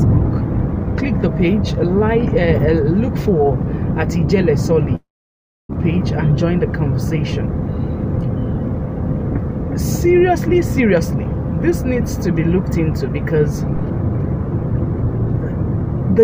Facebook, click the page, like, uh, uh, look for Atijele Solid, page and join the conversation. Seriously, seriously, this needs to be looked into because the